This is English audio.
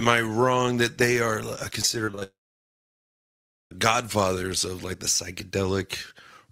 I wrong that they are uh, considered like godfathers of like the psychedelic